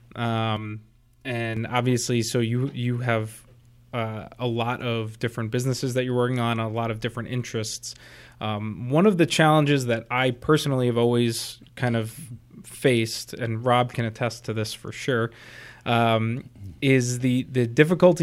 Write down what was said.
Um, and obviously, so you you have uh, a lot of different businesses that you're working on, a lot of different interests. Um, one of the challenges that I personally have always kind of faced, and Rob can attest to this for sure, um, is the the difficulty